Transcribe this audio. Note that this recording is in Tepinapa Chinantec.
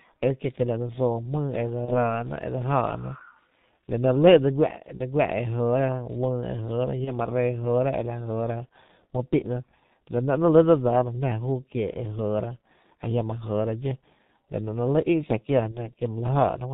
ekie’ kie la dse soo jmýy e dse raana e dse jáána la nɇ ba lɇ e dse guá’ guá’ e jɇɇra wÿÿ e jɇɇra jiama ree jɇɇera e la jɇɇra jmy pí’nála nɇ ‘néé’ re lɇ dse dsaana jná ekiee’ e jɇɇra ajiama jɇɇra dxó la nɇ í’ xa kiää jná kí my la jáána